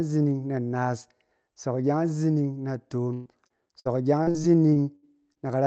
azining na naas, nsɔk agyeng azining na toon, nsɔk agyeng azining na